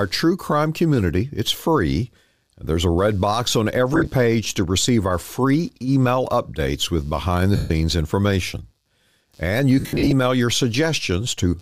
true crime community. It's free. There's a red box on every page to receive our free email updates with behind the scenes information. And you can email your suggestions to